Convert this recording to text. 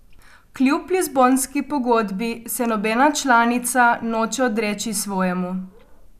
Kljub lizbonski pogodbi se nobena članica noče odreči svojemu.